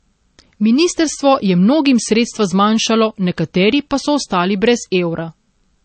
Ministrstvo je mnogim sredstva zmanjšalo, nekateri pa so ostali brez evra.